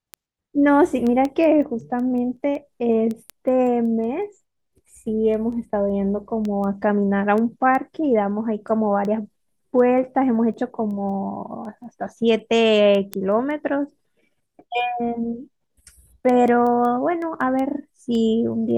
No, sí, mira que justamente este mes sí hemos estado yendo como a caminar a un parque y damos ahí como varias vueltas, hemos hecho como hasta siete kilómetros, Em, pero bueno, a ver si un día